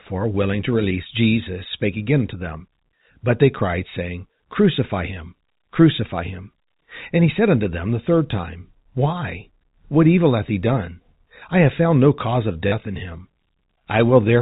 therefore, willing to release Jesus, spake again to them. But they cried, saying, Crucify him, crucify him. And he said unto them the third time, Why? What evil hath he done? I have found no cause of death in him. I will